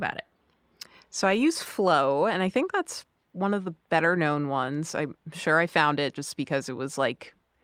about it. So I use Flow, and I think that's one of the better known ones. I'm sure I found it just because it was like